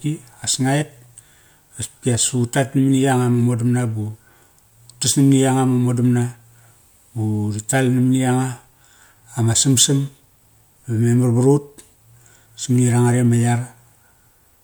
As ngaet. As pias utat na mani yanga ma modamna ba utas na mani yanga ma modamna. BA uri tal na mani yanga, ama samsam. Ba ve memar varut, samani rangare ama yar.